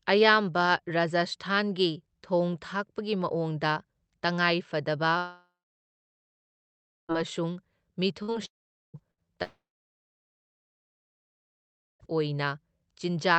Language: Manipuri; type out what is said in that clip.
ꯑꯌꯥꯝꯕ ꯔꯥꯖꯁꯊꯥꯟꯒꯤ ꯊꯣꯡ ꯊꯥꯛꯄꯒꯤ ꯃꯑꯣꯡꯗ ꯇꯉꯥꯏ ꯐꯗꯕ ꯑꯃꯁꯨꯡ ꯃꯤꯊꯨꯡꯁꯤꯡꯕꯨ ꯑꯣꯏꯅ ꯆꯤꯟꯖꯥꯛꯀꯤ